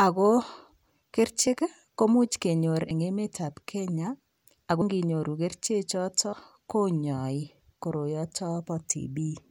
ako kerichek komuch kenyor eng emet ab Kenya ako nginyoru kerchechoto konyoi koroyoto bo TB